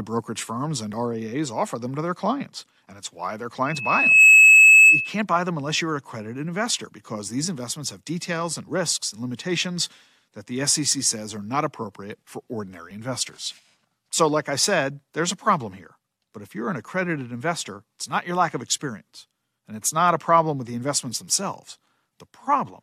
brokerage firms and RIAs offer them to their clients, and it's why their clients buy them. But you can't buy them unless you're an accredited investor because these investments have details and risks and limitations that the SEC says are not appropriate for ordinary investors. So, like I said, there's a problem here. But if you're an accredited investor, it's not your lack of experience. And it's not a problem with the investments themselves. The problem